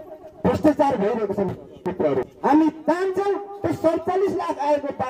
भ्रष्टाचार भइरहेको छ मित्रहरू हामी चाहन्छौँ त्यो सडचालिस लाख आएको